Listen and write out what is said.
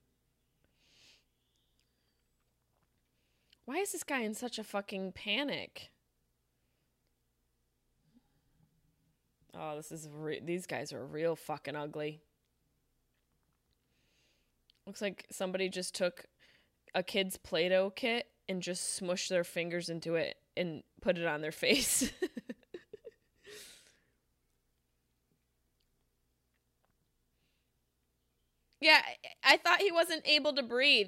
Why is this guy in such a fucking panic? Oh, this is re- these guys are real fucking ugly. Looks like somebody just took a kid's Play-Doh kit and just smushed their fingers into it and put it on their face. Yeah, I thought he wasn't able to breathe,